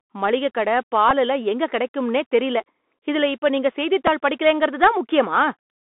மளிகைக் கடை, பால் எல்லாம் எங்க கிடைக்கும்னே தெரியல, இதுல இப்ப நீங்க செய்தித்தாள் படிக்கலைன்றது தான் முக்கியமா?